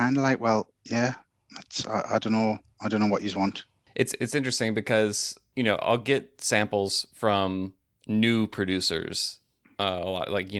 kind of like, well, yeah, I, I don't know, I don't know what you want. It's it's interesting because you know I'll get samples from new producers uh, a lot, like you